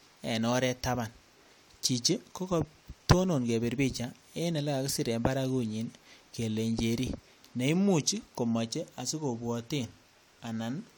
en oret taban, chichi kogotonon kebir picha en ile kakisir en baragunyiny kole njeri neimuch komoche sikobwoten anan